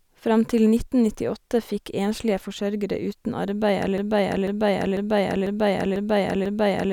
Fram til 1998 fikk enslige forsørgere uten arbeid eller